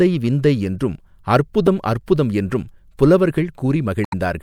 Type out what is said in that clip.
விந்தை என்றும் அற்புதம் அற்புதம் என்றும் புலவர்கள் கூறி மகிழ்ந்தார்கள்.